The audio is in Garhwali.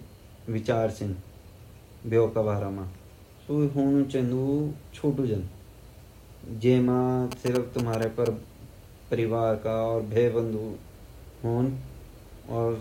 मुसलमान ची ऊ अपा तरीका वोलु जु हिन्दू चि ऊ अपरा तरीका से कार्ला ता हम ता हिंदी छिन हमा जु ची ता अग्निगा साथ फेरा लेके हमा शादी वुन ची येते हम आदर्श विवहा ब्वल्दा वेमा